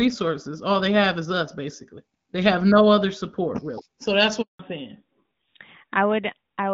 resources. All they have is us, basically. They have no other support, really. So that's what saying. I would I